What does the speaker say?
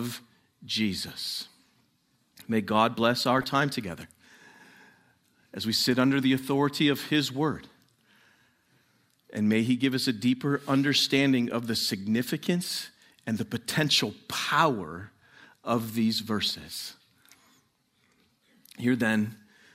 Jesus. May God bless our time together as we sit under the authority of His Word. And may He give us a deeper understanding of the significance and the potential power of these verses. Here then,